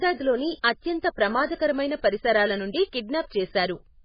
బాగ్దాద్లోని అత్యంత ప్రమాదకరమైన పరిసరాల నుండి కిడ్నాప్ చేసారు.